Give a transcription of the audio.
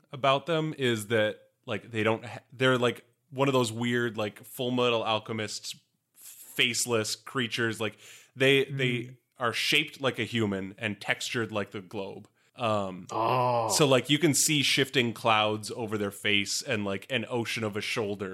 about them is that like they don't. Ha- they're like one of those weird like full metal alchemists faceless creatures like they mm. they are shaped like a human and textured like the globe um oh. so like you can see shifting clouds over their face and like an ocean of a shoulder